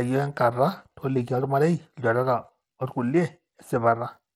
enkata, toliki olmarei, ilchoreta olkulie esipata.